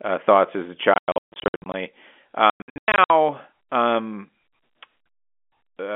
uh, thoughts as a child. Certainly, um, now um,